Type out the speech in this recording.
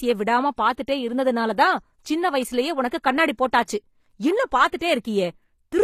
விடாம பாத்துட்டே இருந்ததுனாலதான், சின்ன வயசுலயே உனக்கு கண்ணாடி போட்டாச்சு... இன்னும் பாத்துட்டே இருக்கியே...